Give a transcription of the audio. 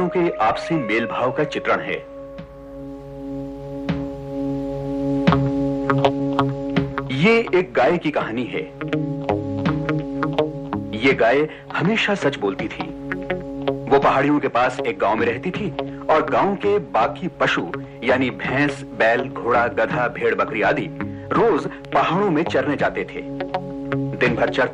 के आपसी मेल भाव का चित्रण है ये एक गाय की कहानी है ये गाय हमेशा सच बोलती थी पहाड़ियों के पास एक गांव में रहती थी और गांव के बाकी पशु यानी भैंस बैल घोड़ा गधा भेड़ बकरी आदि रोज पहाड़ों में चरने जाते थे दिन भर चरते